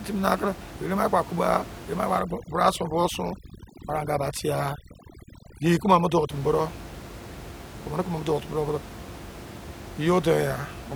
timi ni akiri, erema kpo aki bogha. Erema bra-sun, buo-sun, war! Angaa ba tiegha. Yei kumo mudou timi bo do. Omini ki mo mu dou timi bo do, bodo. Eyi o deinghan.